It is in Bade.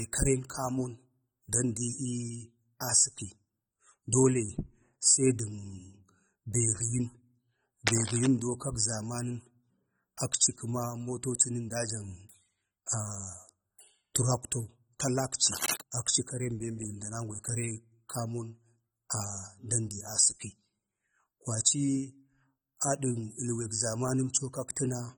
kare kaman dandi ii asəki dole se dən be gəyən, be gəyamdo kan zamanu, akci kəmaa motocinən dajan təraktoo talakci akci karen bembe əmdan angwayi kare kaman dan ii asəki kwaci adən əlweg zamanəmco akci ba